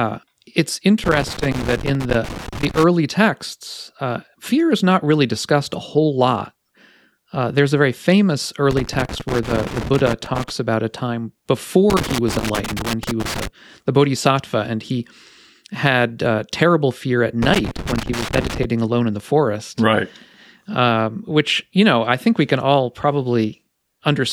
It's interesting that in the the early texts, uh, fear is not really discussed a whole lot. Uh, there's a very famous early text where the, the Buddha talks about a time before he was enlightened, when he was a the Bodhisattva, and he had uh, terrible fear at night when he was meditating alone in the forest. Right. Um, which you know, I think we can all probably